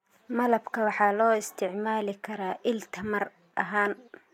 Malabka waxaa loo isticmaali karaa il tamar ahaan.